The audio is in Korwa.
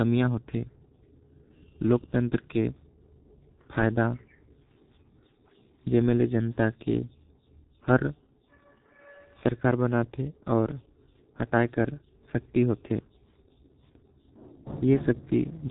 कमियां होते लोक तंत्र के फ़ायदा जेमे ले। जनता के हर सरकार बनते और हटाए कर शक्ति होते। ए शक्ति